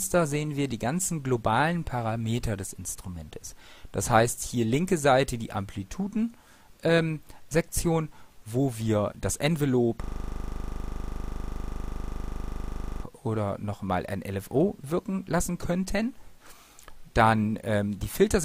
Fenster sehen wir die ganzen globalen Parameter des Instrumentes. Das heißt hier linke Seite die Amplituden ähm, Sektion, wo wir das Envelope oder nochmal ein LFO wirken lassen könnten. Dann ähm, die